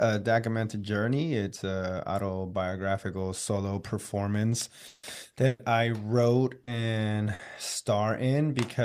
A DACAmented Journey. It's a autobiographical solo performance that I wrote and star in because